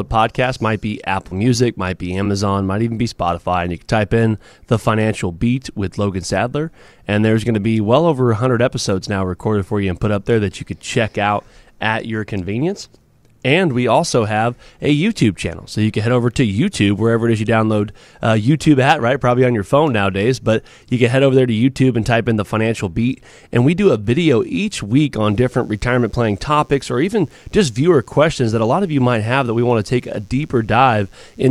podcasts. Might be Apple Music, might be Amazon, might even be Spotify. And you can type in The Financial Beat with Logan Sadler. And there's going to be well over 100 episodes now recorded for you and put up there that you could check out at your convenience. And we also have a YouTube channel. So you can head over to YouTube, wherever it is you download uh, YouTube at, right? Probably on your phone nowadays, but you can head over there to YouTube and type in the financial beat. And we do a video each week on different retirement planning topics or even just viewer questions that a lot of you might have that we want to take a deeper dive